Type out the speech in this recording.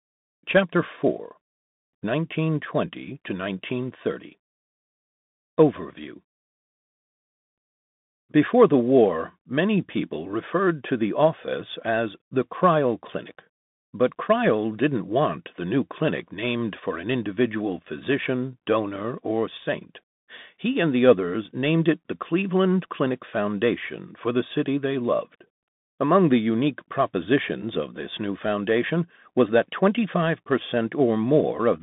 Chapter 4 1920 to 1930 Overview Before the war, many people referred to the office as the Crile Clinic, but Crile didn't want the new clinic named for an individual physician, donor, or saint. He and the others named it the Cleveland Clinic Foundation for the city they loved. Among the unique propositions of this new foundation was that 25% or more of